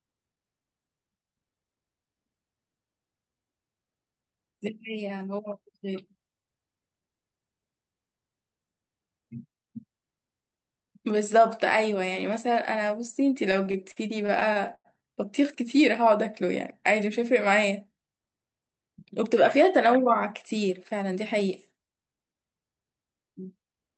دي حقيقة هو غير. بالظبط ايوه يعني مثلا انا بصي انتي لو جبتي لي بقى بطيخ كتير هقعد اكله يعني عادي مش هيفرق معايا وبتبقى فيها تنوع كتير فعلا دي حقيقة